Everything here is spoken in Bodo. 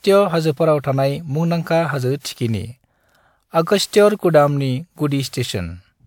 हाजोफोराव थानाय मुंदांखा हाजो थिखिनि, अगस्त्यरकूडामनि गुदि स्टेशन।